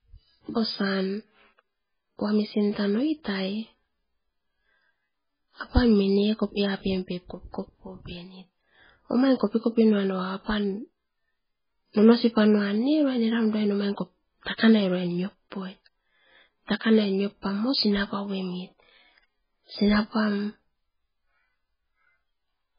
osan uamisin tan oit ai, apan mineko pian. Pep kopkopian, omain kopkopi nanoa apan nonosi panan ne era uru ain eram takanai niop pam sina pau emit. Sina pam